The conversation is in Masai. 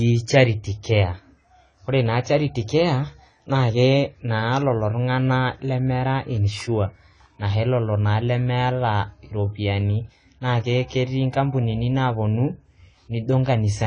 charity care, ore naa charity care naake naa lelo tung'anak lemera insured anashe lelo tung'anak lemeeta naa iropiani, naake keti nkampunini naaponu nijo nkanisani